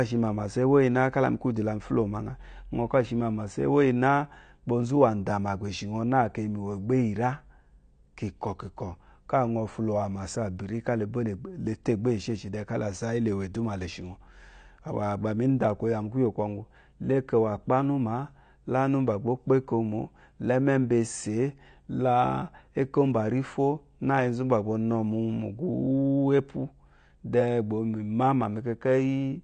yí na kálá mi kùdú lá mifilùmá nyá nyɔ káshímí àmàsà ɛwo nyi na òzùwù dàmà bɔkwɔ ɛshi nyɔ na ɛmi wõ egbo yírá kikɔ kikɔ ka ɔyɔ fulu ámásá biri ká lé té égbó iyé eshishi kà lé sá yí lèwó edùmá lé shinyɔ èkyóɔ mũ kùyé kɔ gú ékó wá gbá nú má là ɛmé úbésè lá ɛkó mbá kífù lá ùbɔ nó mù gú wé èpú